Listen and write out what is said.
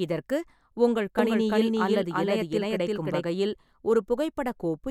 இதற்கு, உங்கள் கணினியில் அல்லது இணையத்தில் கிடைக்கும் வகையில் ஒரு புகைப்படக் கோப்பு